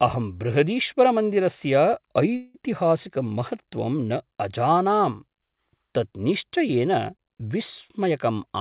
अहं बृहदीश्वरमन्दिरस्य ऐतिहासिकं महत्त्वं न अजानां, तत् निश्चयेन विस्मयकम्